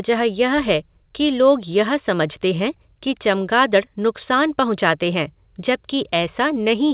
वजह यह है कि लोग यह समझते हैं कि चमगादड़ नुकसान पहुँचाते हैं, जबकि ऐसा नहीं